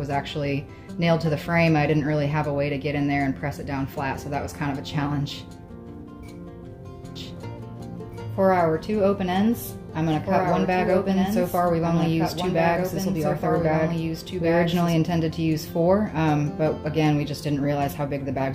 was actually nailed to the frame, I didn't really have a way to get in there and press it down flat, so that was kind of a challenge. For our two open ends, I'm gonna cut one bag open. So far we've only used two bags. This will be our third bag. We originally intended to use four, um, but again, we just didn't realize how big the bags